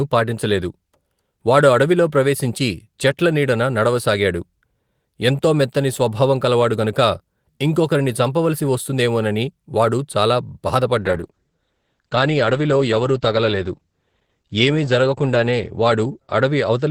పాటించలేదు. వాడు అడవిలో ప్రవేశించి చెట్ల నీడన నడవ సాగాడు. ఎంతో మెత్తని స్వభావం కలవాడు గనుక ఇంకొకరిని చంపవలిసి వస్తుందేమోనని వాడు చాలాభాధపడ్డాడు. కాని అడవిలో ఎవరూ తగలలేదు. ఏమీ జరగకుండానే వాడు అడవి